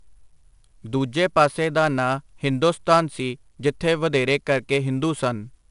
ਦੂਜੇ ਪਾਸੇ ਦਾ ਨਾਂ ਹਿੰਦੁਸਤਾਨ ਸੀ ਜਿੱਥੇ ਵਧੇਰੇ ਕਰਕੇ ਹਿੰਦੂ ਸਨ.